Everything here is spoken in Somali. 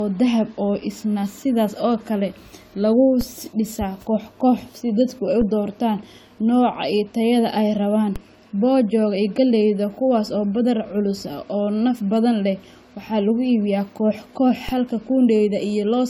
oo dahab ah ayaa isna sidaas oo kale lagu dhisaa koox koox, si dadku u doortaan nooca iyo tayada ay rabaan. Bojoga iyo galleyda, kuwaas oo ah badar culus oo naf badan leh, waxaa lagu iibiyaa koox koox, halka kundeyda iyo